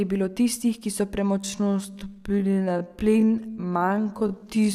je bilo tistih, ki so premočno stopili na plin, manj kot